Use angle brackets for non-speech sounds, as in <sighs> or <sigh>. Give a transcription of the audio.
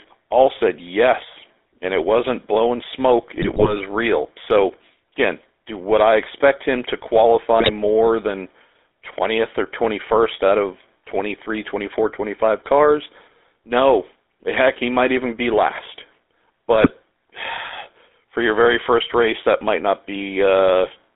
all said yes. And it wasn't blowing smoke, it was real. So, again, do would I expect him to qualify more than 20th or 21st out of 23, 24, 25 cars? No. Heck, he might even be last. But <sighs> for your very first race, that might not be uh,